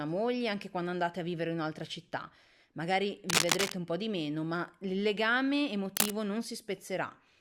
moglie, anche quando andate a vivere in un'altra città. Magari vi vedrete un po' di meno, ma il legame emotivo non si spezzerà